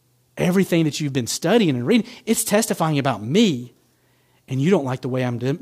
Everything that you've been studying and reading, it's testifying about me, and you don't like the way I'm de-